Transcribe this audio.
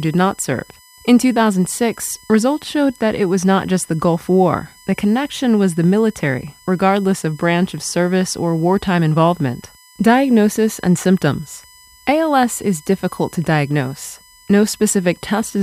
did not serve. In 2006, results showed that it was not just the Gulf War. The connection was the military, regardless of branch of service or wartime involvement. Diagnosis and symptoms ALS is difficult to diagnose. No specific test is